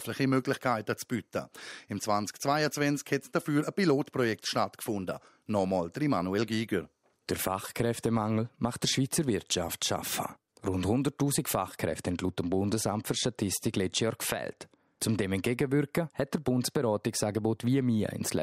berufliche Möglichkeiten zu bieten. Im 2022 hat dafür ein Pilotprojekt stattgefunden. Nochmal Manuel Giger. Der Fachkräftemangel macht der Schweizer Wirtschaft schaffen. Rund 100.000 Fachkräfte haben laut dem Bundesamt für Statistik letztes Jahr gefehlt. Zum dem entgegenwirken hat der Bundesberatungsangebot «Wie mir» ins